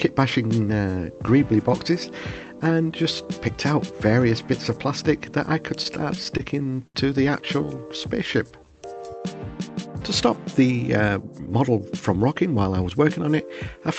kit bashing uh, Greebly boxes and just picked out various bits of plastic that I could start sticking to the actual spaceship. To stop the uh, model from rocking while I was working on it, I